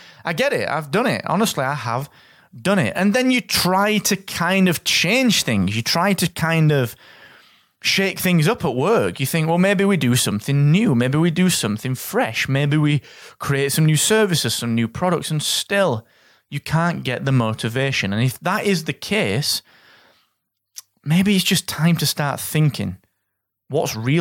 I get it. I've done it. Honestly, I have done it. And then you try to kind of change things. You try to kind of shake things up at work. You think, well, maybe we do something new. Maybe we do something fresh. Maybe we create some new services, some new products. And still, you can't get the motivation. And if that is the case, maybe it's just time to start thinking what's really